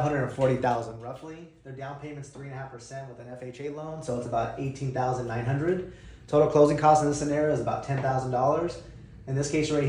540,000 roughly. Their down payment's 3.5% with an FHA loan, so it's about 18,900. Total closing cost in this scenario is about $10,000. In this case right